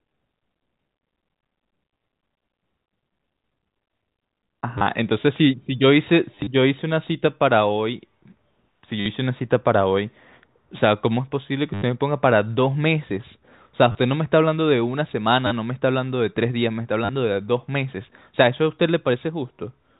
Ajá, entonces si, si yo hice, si yo hice una cita para hoy si yo hice una cita para hoy, o sea, ¿cómo es posible que usted me ponga para dos meses? O sea, usted no me está hablando de una semana, no me está hablando de tres días, me está hablando de dos meses. O sea, ¿eso a usted le parece justo?